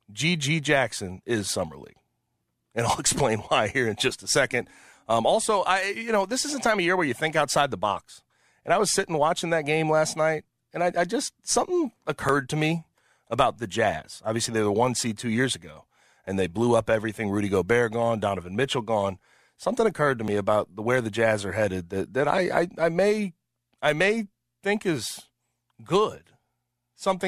GG Jackson is Summer League. And I'll explain why here in just a second. Um, also, I you know, this is a time of year where you think outside the box. And I was sitting watching that game last night, and I, I just something occurred to me about the Jazz. Obviously, they were one seed two years ago, and they blew up everything. Rudy Gobert gone, Donovan Mitchell gone something occurred to me about the, where the Jazz are headed that, that I, I, I may I may think is good, something